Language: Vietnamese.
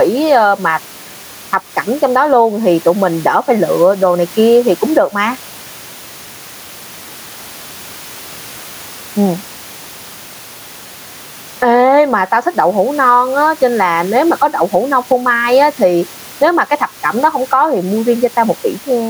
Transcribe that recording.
vỉ ờ, mà thập cẩm trong đó luôn thì tụi mình đỡ phải lựa đồ này kia thì cũng được mà ừ. Ê mà tao thích đậu hũ non á cho nên là nếu mà có đậu hũ non phô mai á thì nếu mà cái thập cẩm đó không có thì mua riêng cho tao một vỉ nha